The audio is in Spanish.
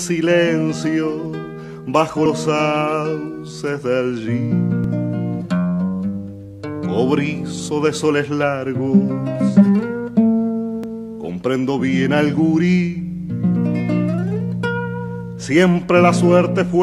silencio bajo los sauces de allí, cobrizo de soles largos, comprendo bien al gurí Siempre la suerte fue